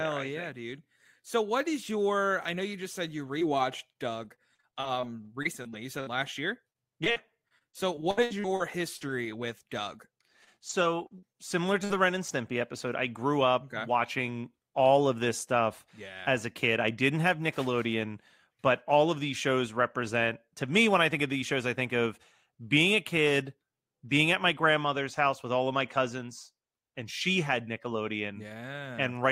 Hell there, yeah, dude. So, what is your? I know you just said you rewatched Doug um recently. You said last year. Yeah. So, what is your history with Doug? So, similar to the Ren and Stimpy episode, I grew up okay. watching all of this stuff yeah. as a kid. I didn't have Nickelodeon, but all of these shows represent to me when I think of these shows, I think of being a kid, being at my grandmother's house with all of my cousins, and she had Nickelodeon. Yeah. And right